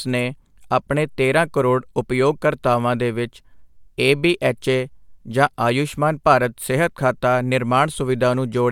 ਨੇ ਆਪਣੇ ਤੇਰਾਂ ਕਰੋੜ ਉਪਯੋਗਕਰਤਾਵਾਂ ਦੇ ਵਿੱਚ ਏਬੀਐੱਚਏ ਜਾਂ ਆਯੁਸ਼ਮਾਨ ਭਾਰਤ ਸਿਹਤ ਖਾਤਾ ਨਿਰਮਾਣ ਸੁਵਿਧਾ ਨੂੰ ਜੋੜਿਆ